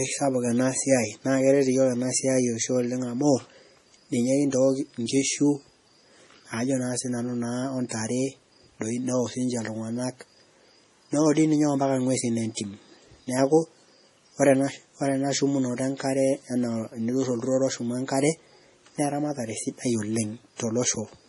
eisapuk ena siai naa keret iyiook ena siai oleng amu ,ninye kintook inkishu, ajo naa sii nanu naa ontare, neok sii ninche iltungank, neok dii ninye ampaka nguesin entim, neeku ore ena shumunore enakre, tenitur olturoto oshumu enkare, naa eramatere sidai oleng tolosho.